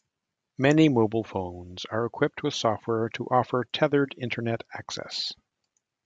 Many mobile phones are equipped with software to offer tethered Internet access.